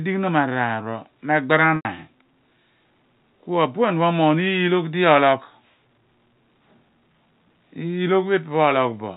aridighinom araar pho me gboranaan ku abuan pho omorgh iilogh di ologh iilogh puo ipe ologh bo